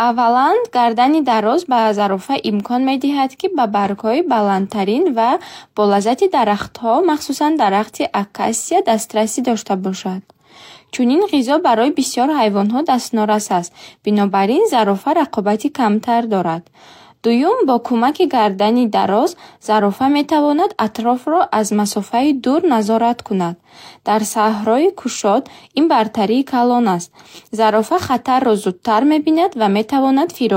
Аввалан, гардани дароз ба зарофа имкон медиҳад, ки ба баргҳои баландтарин ва болаззати дарахтҳо махсусан дарахти акасия дастрасӣ дошта бошад. Чунин ғизо барои бисёр ҳайвонҳо дастнорас аст, бинобар ин зарофа рақобати камтар дорад. Дуюм, бо кӯмаки гардани дароз зарофа метавонад атрофро аз масофаи дур назорат кунад. Дар саҳрои кушод ин бартарии калон аст. Зарофа хатарро зудтар мебинад ва метавонад фирор